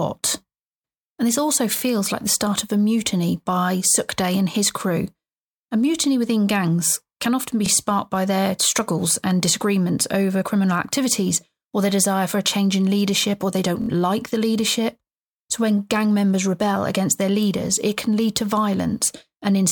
what. And this also feels like the start of a mutiny by Sukday and his crew. A mutiny within gangs can often be sparked by their struggles and disagreements over criminal activities, or their desire for a change in leadership, or they don't like the leadership. So when gang members rebel against their leaders, it can lead to violence and